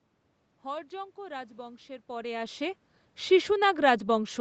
হর্যঙ্ক রাজবংশের পরে আসে শিশুনাগ রাজবংশ।